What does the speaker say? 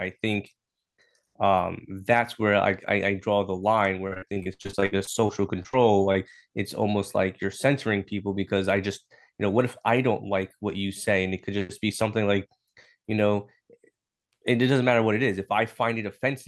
i think um that's where I, I i draw the line where i think it's just like a social control like it's almost like you're censoring people because i just you know what if i don't like what you say and it could just be something like you know it doesn't matter what it is. If I find it offensive,